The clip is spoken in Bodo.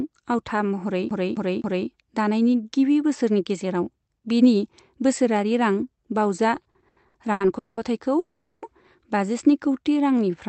आवथा महरै दानायनि गिबि बोसोरनि गेजेराव बीनि बोसोरारि रां बावजा रानख'थाइखौ बाजिस्नि कौटि रांनिफ्राय